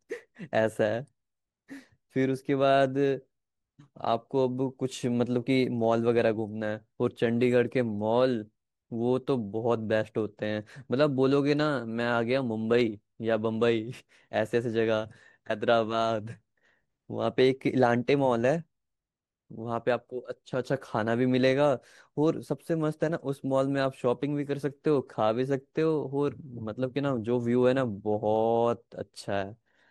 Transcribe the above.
ऐसा है फिर उसके बाद आपको अब कुछ मतलब कि मॉल वगैरह घूमना है और चंडीगढ़ के मॉल वो तो बहुत बेस्ट होते हैं मतलब बोलोगे ना मैं आ गया मुंबई या बम्बई ऐसे ऐसे जगह हैदराबाद वहाँ पे एक इलांटे मॉल है वहाँ पे आपको अच्छा अच्छा खाना भी मिलेगा और सबसे मस्त है ना उस मॉल में आप शॉपिंग भी कर सकते हो खा भी सकते हो और मतलब कि ना जो व्यू है ना बहुत अच्छा है